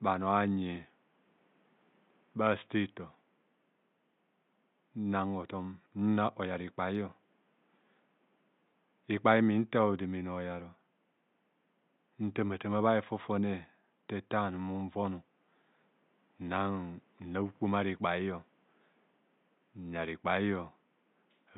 bhanor anyi bha stator nnang hotom nna oyar ikpaio ikpai min ta hodemene oyar ntamata ma bha hefofone nfa ete anum un nono nnan naukpom ara ikpaio